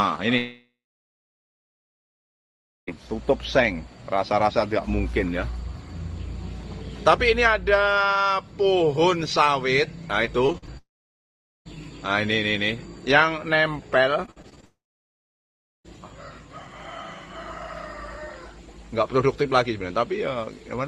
ini. tutup seng. Rasa-rasa tidak mungkin ya. Tapi ini ada pohon sawit, nah itu. Nah, ini ini ini yang nempel nggak produktif lagi sebenarnya tapi ya gimana